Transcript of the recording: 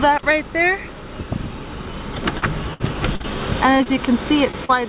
that right there. And as you can see, it slides